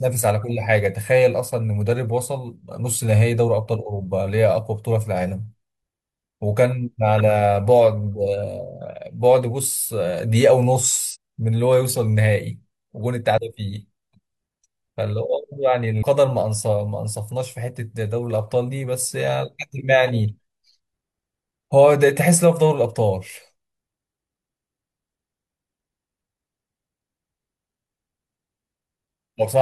نافس على كل حاجه تخيل اصلا ان مدرب وصل نص نهائي دوري ابطال اوروبا اللي هي اقوى بطوله في العالم وكان على بعد آه، بعد بص آه، دقيقة ونص من اللي هو يوصل النهائي وجون التعادل ده فيه فاللي هو يعني القدر ما أنصف ما أنصفناش في حتة دوري الأبطال دي بس يعني لحد ما يعني هو ده تحس لو في دوري الأبطال وبصراحة